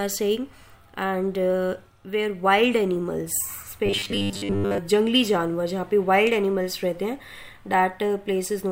are seeing and where wild animals specially जंगली जानवर जहाँ पे वाइल्ड एनिमल्स रहते हैं that uh, place is